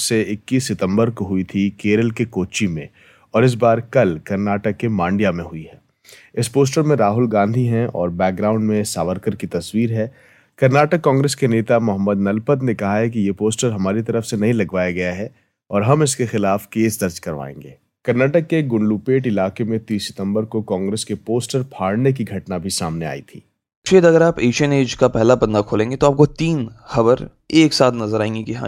से 21 सितंबर को हुई थी केरल के कोची में और इस बार कल कर्नाटक के मांड्या में हुई है इस पोस्टर में राहुल गांधी हैं और बैकग्राउंड में सावरकर की तस्वीर है कर्नाटक कांग्रेस के नेता मोहम्मद नलपत ने कहा है कि ये पोस्टर हमारी तरफ से नहीं लगवाया गया है और हम इसके खिलाफ केस दर्ज करवाएंगे कर्नाटक के गुंडलुपेट इलाके में 30 सितंबर को कांग्रेस के पोस्टर फाड़ने की घटना भी सामने आई थी शायद अगर आप एशियन एज का पहला पन्ना खोलेंगे तो आपको तीन खबर एक साथ नजर आएंगी कि हाँ